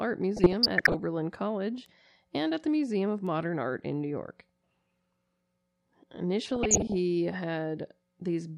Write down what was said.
Art Museum at Oberlin College and at the Museum of Modern Art in New York. Initially, he had these